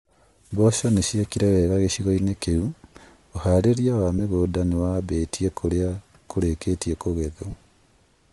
Mboco nĩciekire wega gĩcigo-inĩ kĩu. Uharĩria wa mĩgunda nĩwambĩtie kũrĩa kũrĩkĩtie kũgethwo